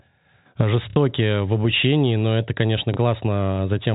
жестокие в обучении, но это, конечно, классно затем